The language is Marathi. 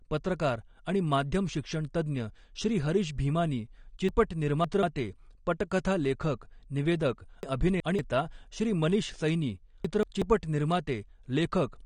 पत्रकार आणि माध्यम शिक्षणतज्ञ श्री हरीश भीमानी, चित्रपट निर्माते, पटकथा लेखक, निवेदक आणि अभिनेता श्री मनीष सैनी, चित्रपट निर्माते, लेखक